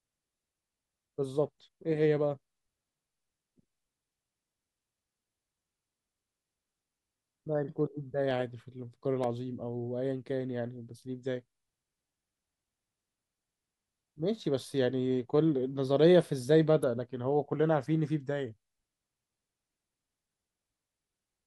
بالظبط ايه هي بقى لا الكون ليه بداية عادي في الانفجار العظيم او ايا كان يعني بس ليه بداية ماشي بس يعني كل النظرية في ازاي بدأ لكن هو كلنا عارفين ان في بداية